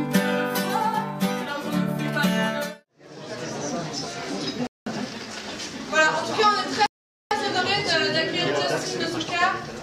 Notre qui